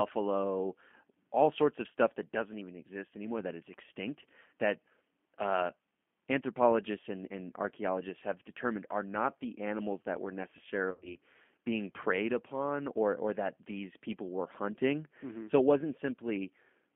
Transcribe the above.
buffalo all sorts of stuff that doesn't even exist anymore that is extinct that uh, anthropologists and, and archaeologists have determined are not the animals that were necessarily being preyed upon or or that these people were hunting. Mm-hmm. So it wasn't simply